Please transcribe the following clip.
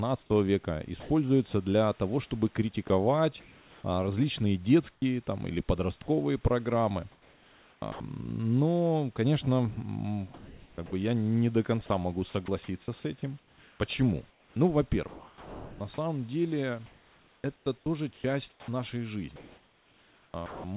16 века используются для того, чтобы критиковать а, различные детские там, или подростковые программы. Но, конечно, как бы я не до конца могу согласиться с этим. Почему? Ну, во-первых, э, на самом деле это тоже часть нашей жизни – а,